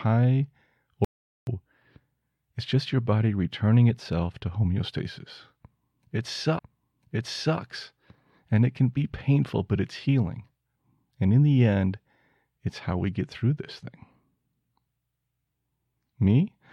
high or low, it's just your body returning itself to homeostasis. It sucks and it can be painful, but it's healing. And in the end, it's how we get through this thing. Me?